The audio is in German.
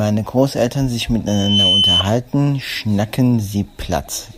meine Großeltern sich miteinander unterhalten, schnacken sie platt,